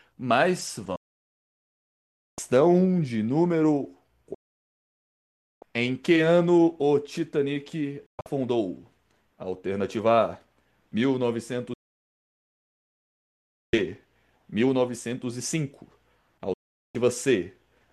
Mas vamos Questão de número Em que ano o Titanic afundou? Alternativa A, 1912. B, 1905. Alternativa C,